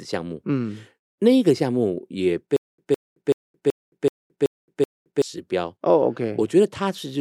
项目，嗯，那个项目也被指标，哦，OK，我觉得它是就